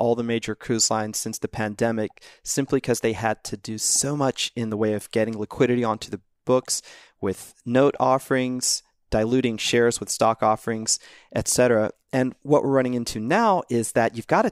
all the major cruise lines since the pandemic, simply because they had to do so much in the way of getting liquidity onto the books with note offerings, diluting shares with stock offerings, etc. And what we're running into now is that you've got a